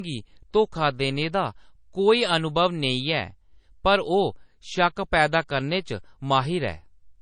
गी धोखा देने दा कोई अनुभव नेईं ऐ, पर ओह्‌‌ शक्क पैदा करने च माहिर ऐ।